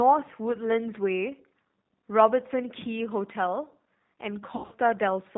North Woodlands Way Robertson Quay Hotel and Costa Del